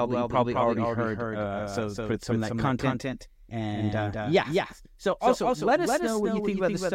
well that you probably already heard. Uh, so put some of that content. And uh, yes. So also let us know what you think about